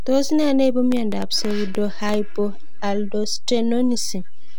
Tos nee neipu miondop pseudohypoaldosteronism